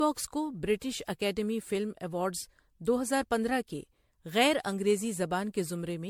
box کو British Academy film awards دو ہزار پندرہ کے غیر انگریزی زبان کے زمرے میں